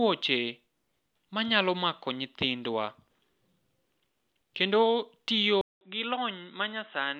tuoche manyalo mako nyithindwa. Kendo tiyo gi lony manyasani